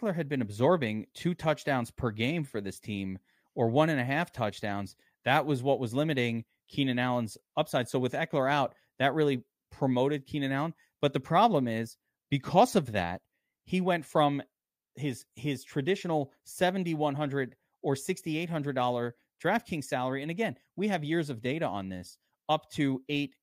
had been absorbing two touchdowns per game for this team or one and a half touchdowns. That was what was limiting Keenan Allen's upside. So with Ekeler out, that really promoted Keenan Allen. But the problem is because of that, he went from his his traditional 7100 or $6800 DraftKings salary and again, we have years of data on this up to 8